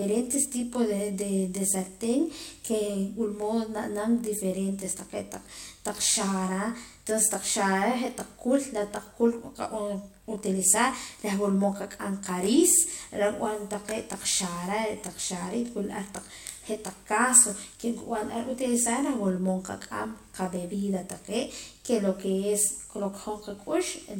diferentes tipos de de sartén que wula modo na naam diferentes taqee' taq xaara tonces taq xaara je' taq kul taq kul qab'an utilizar reh wula mood qak'an qariis reh b'an taqee' taq xaara y wula ar je' taq cazo rib'an utilizar reh wula mood qak'an qa bebida taqee' que lo que es lo que hoj qak'ux